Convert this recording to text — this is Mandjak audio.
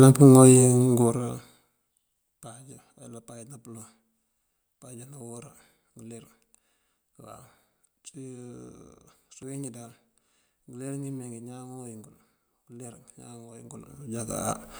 pëŋooy ngёwoorá páaj wala páaj ná pëloŋ, páaj ná hora ngëler waw. Ţí uwínjí dal ngëler ngí mëmee ñaan ŋooy ngul, ngëler ñaan ŋooy ngul unjáka